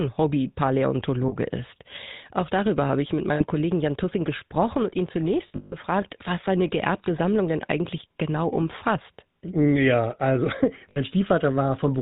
Hobby-Paläontologe ist. Auch darüber habe ich mit meinem Kollegen Jan Tussing gesprochen und ihn zunächst aber gefragt, was seine geerbte Sammlung denn eigentlich genau umfasst. Ja, also mein Stiefvater war vom